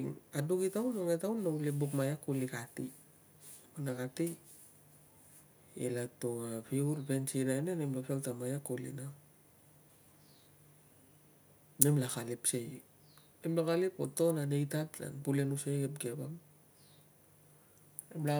a duk i taun, a miang i taun, no kuli buk maiak kuli kati na kati kila atung a fuel, bensin ania, nemla pasal ta maiak kuli na. Nemla kalip si, nem la kalip ko togon a neitab nang, kulenusa e kebkeb. Nemla